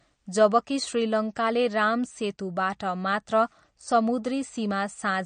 जबकि श्रीलङ्काले राम सेतुबाट मात्र समुद्री सीमा साझा